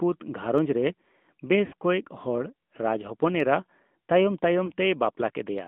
ᱜᱷᱟᱸᱨᱚᱡᱽ ᱨᱮ ᱵᱮᱥ ᱠᱚᱭᱮᱠᱦᱚᱲ ᱨᱟᱡᱽᱦᱚᱯᱚᱱ ᱮᱨᱟ ᱛᱟᱭᱚᱢ ᱛᱟᱭᱚᱢ ᱛᱮᱭ ᱵᱟᱯᱞᱟ ᱠᱮᱫᱮᱭᱟ